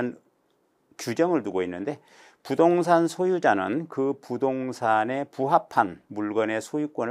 규정을 두고 있는데 부동산 소유자는 그 부동산에 부합한 물건의 소유권을